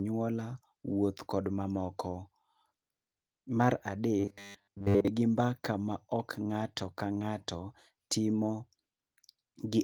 anyuola, wuoth, kod mamoko. Mar adek, bed gi mbaka ma ok ng'ato ka ng'ato timo gi